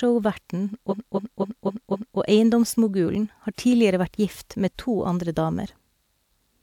realityshow-verten og eiendomsmogulen har tidligere vært gift med to andre damer.